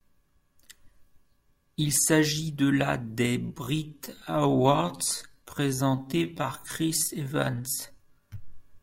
Il s'agit de la des Brit Awards, présentée par Chris Evans.